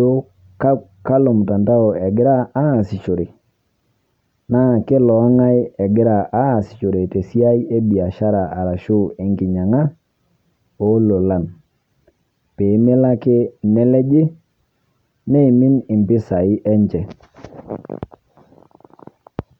kaloo mtandao egira asishore, naa keloo ong'ai egira asishore te siai ebiashara arashu enkinyang'a ololang' pee meloo ake neleeji neemin empisai enchee.